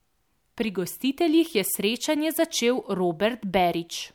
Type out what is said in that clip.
Pri gostiteljih je srečanje začel Robert Berić.